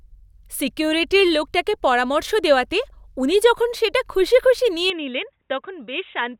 সিকিউরিটির লোকটাকে পরামর্শ দেওয়াতে উনি যখন সেটা খুশি খুশি নিয়ে নিলেন তখন বেশ শান্তি